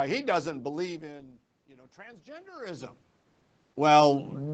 he doesn't believe in, you know, transgenderism. Well, that